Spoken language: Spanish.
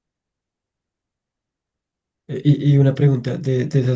Y, y una pregunta de, de esas